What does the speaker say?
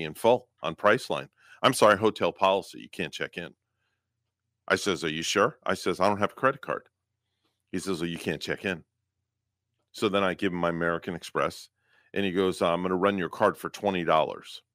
in full on Priceline. I'm sorry, hotel policy. You can't check in. I says, Are you sure? I says, I don't have a credit card. He says, Well, you can't check in. So then I give him my American Express and he goes, I'm going to run your card for $20. I'm